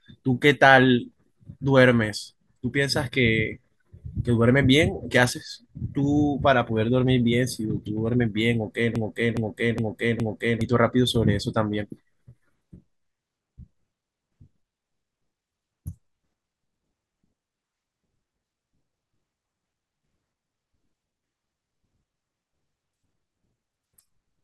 ¿Tú qué tal duermes? ¿Tú piensas que, que duermes bien? ¿Qué haces tú para poder dormir bien? Si tú duermes bien o qué, no consejito rápido sobre eso también.